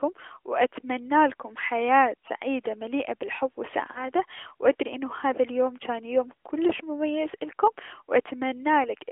و اتمنالكم حياة سعيدة مليئة بالسعادة و ادري انو هذا اليوم جان يوم كلش مميز الكم و اتمنالك